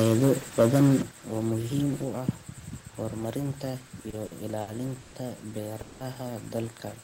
hay'ado badan p muhim u ah hormarinta iyo ilaalinta beeraha dalka,